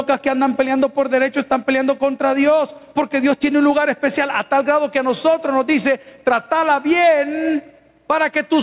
locas que andan peleando por derecho están peleando contra Dios. Porque Dios tiene un lugar especial a tal grado que a nosotros nos dice, tratala bien para que tus